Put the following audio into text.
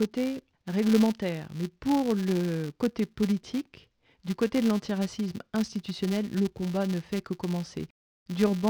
côté réglementaire, mais pour le côté politique, du côté de l'antiracisme institutionnel, le combat ne fait que commencer. Durban,